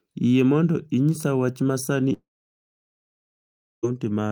Yie mondo inyisa wach masani kaunti